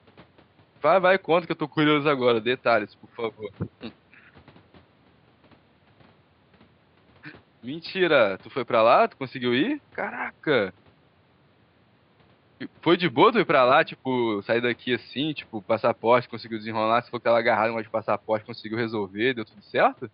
Vai, vai, conta que eu tô curioso agora. Detalhes, por favor. Mentira, tu foi pra lá? Tu conseguiu ir? Caraca, E foi de boa tu ir pra lá? Tipo, sair daqui assim, tipo, passaporte, conseguiu desenrolar? Se for que tava agarrado mas de passaporte, conseguiu resolver, deu tudo certo?